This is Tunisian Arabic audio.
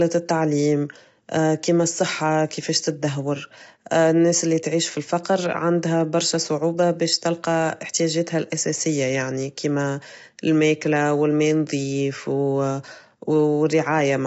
التعليم كيما الصحة كيفاش تدهور الناس اللي تعيش في الفقر عندها برشا صعوبة باش تلقى احتياجاتها الاساسية يعني كيما الماكلة والما النظيف ووالرعاية